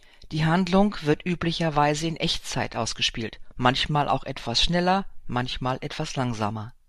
Die Handlung wird üblicherweise in Echtzeit ausgespielt, manchmal auch etwas schneller, manchmal etwas langsamer.